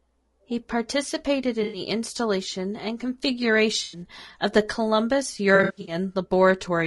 He participated in installation and configuration of the Columbus European laboratory